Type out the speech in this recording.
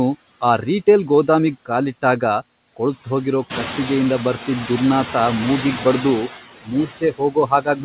ಆ ರೀಟೇಲ್ ಗೋದಾಮಿಗ್ ಕಾಲಿಟ್ಟಾಗ ಕೊಳ್ತ್ಹೋಗಿರೋ ಕಟ್ಟಿಗೆಯಿಂದ ಬರ್ತಿದ್ದ್ ದುರ್ನಾತ ಮೂಗಿಗ್ ಬಡ್ದು ಮೂರ್ಛೆ ಹೋಗೋಹಾಗಾಗ್ಬಿಡ್ತು.